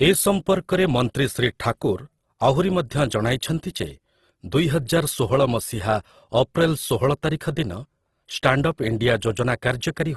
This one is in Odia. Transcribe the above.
ଏ ସମ୍ପର୍କରେ ମନ୍ତ୍ରୀ ଶ୍ରୀ ଠାକୁର୍ ଆହୁରି ମଧ୍ୟ ଜଣାଇଛନ୍ତି ଯେ ଦୁଇହଜାର ଷୋହଳ ମସିହା ଅପ୍ରିଲ ଶୋହଳ ତାରିଖ ଦିନ 'ଷ୍ଟାଣ୍ଡ୍ଅପ୍ ଇଣ୍ଡିଆ' ଯୋଜନା କାର୍ଯ୍ୟକାରୀ